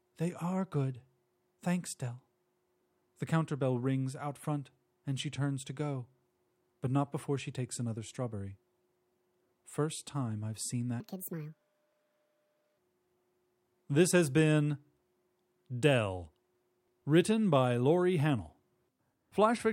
They are good. Thanks, Dell. The counter bell rings out front, and she turns to go, but not before she takes another strawberry. First time I've seen that kid smile. This has been Dell, written by Laurie Hannell. Flash